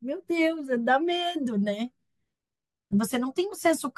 meu Deus, é, dá medo, né? Você não tem um senso